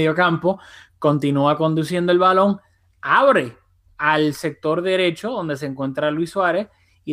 campo. Continúa conduciendo el balón abre al sector derecho donde se encuentra Luis Suárez y